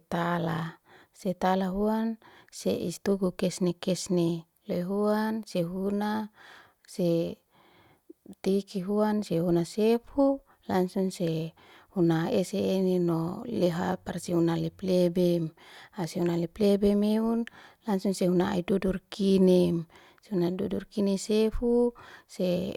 tahala, seta hala se'i sefu ase huna ese enin faini faini se ese hala foley launi se hakutehe se ese lau ufayam, lau ufaya huan si istuku leku se huna ese enmele unem leu huan si huna hasife esen mele uni meun se- se huna si dar sefu